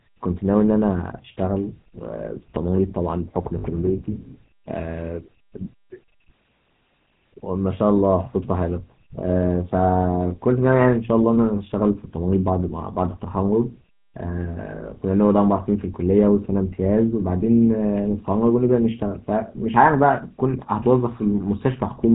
كنت ناوي ان انا اشتغل آه، بالتمريض طبعا بحكم كليتي آه، وما شاء الله صدفة حلوة آه فكنت ناوي يعني إن شاء الله إن أنا أشتغل في التمريض بعد ما بعد التخرج آه كنا نقعد أربع سنين في الكلية وسنة امتياز وبعدين آه نتخرج ونبدأ نشتغل فمش عارف بقى كنت هتوظف في مستشفى حكومي